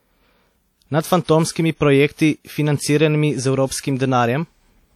Nad fantomskimi projekti, financiranimi z evropskim denarjem?